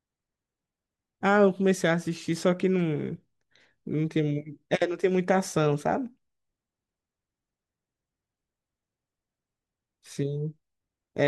Ah, eu comecei a assistir, só que não, não tem, mu- é, não tem muita ação, sabe? Sim.